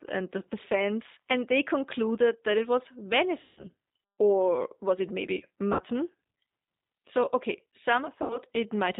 and the, the fence, and they concluded that it was venison. Or was it maybe mutton? So, okay, some thought it might